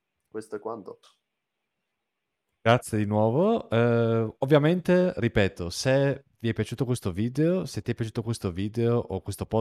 questo è quanto. Grazie di nuovo. Eh, ovviamente, ripeto, se vi è piaciuto questo video, se ti è piaciuto questo video o questo